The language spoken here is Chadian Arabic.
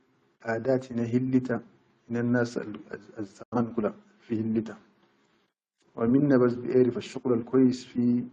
adat hine hillita hinel nas azzaman kula fi hillita wa minna bas biʼerifal shuqul al kwaise fi